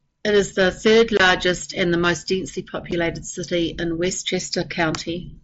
It is the third-largest and the most densely populated city in Westchester County.